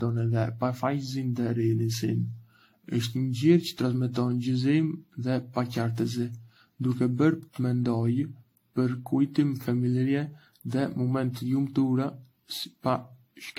pafajësinë dhe rinisin. Është një ngjyrë çë transmeton gëzim dhe paqartësi, duke bërë të mendoj për kujtime fëmijërie dhe momente të lumtura pa